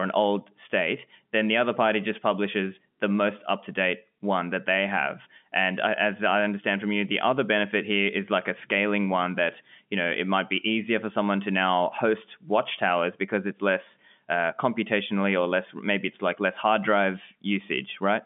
an old state, then the other party just publishes the most up to date one that they have. And as I understand from you, the other benefit here is like a scaling one that, you know, it might be easier for someone to now host watchtowers because it's less uh, computationally or less, maybe it's like less hard drive usage, right?